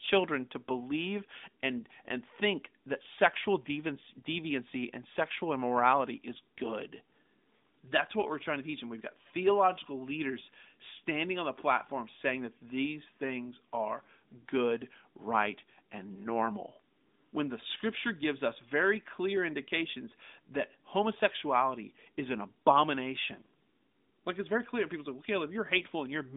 children to believe and and think that sexual deviancy and sexual immorality is good. That's what we're trying to teach them. We've got theological leaders standing on the platform saying that these things are good, right, and normal. When the scripture gives us very clear indications that homosexuality is an abomination. Like it's very clear, and people say, well, Caleb, you're hateful and you're